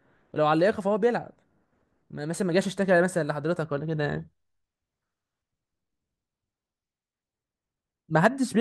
لو على اللياقه فهو بيلعب ما- مثلا ما جاش اشتكى مثلا لحضرتك ولا كده يعني ما حدش